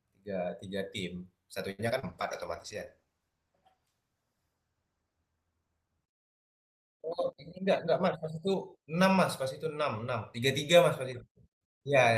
Tiga, tiga tim. Satunya kan empat otomatis ya. Oh, enggak, enggak, Mas. Pas itu 6 Mas. Pas itu 6, 6. tiga Mas, pas itu. Iya,